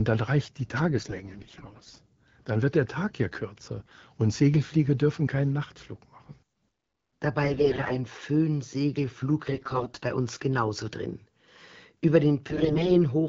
dann reicht die Tageslänge nicht aus. Dann wird der Tag ja kürzer und Segelflieger dürfen keinen Nachtflug machen. Dabei wäre ein föhn bei uns genauso drin. Über den Pyrenäen